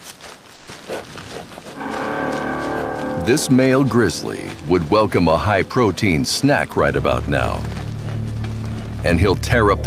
This male grizzly would welcome a high-protein snack right about now. And he'll tear up